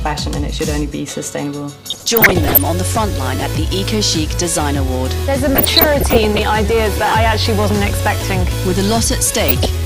fashion and it should only be sustainable. Join them on the front line at the EcoChic Design Award. There's a maturity in the ideas that I actually wasn't expecting. With a lot at stake,